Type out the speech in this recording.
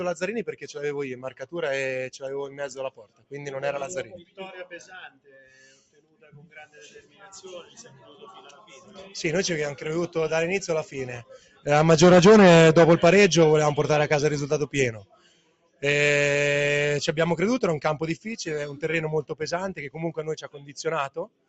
Lazzarini perché ce l'avevo io in marcatura e ce l'avevo in mezzo alla porta, quindi non era Lazzarini. Vittoria pesante, ottenuta con grande determinazione, si è creduto fino alla fine. Sì, noi ci abbiamo creduto dall'inizio alla fine. Eh, a maggior ragione dopo il pareggio volevamo portare a casa il risultato pieno. Eh, ci abbiamo creduto, era un campo difficile, un terreno molto pesante che comunque a noi ci ha condizionato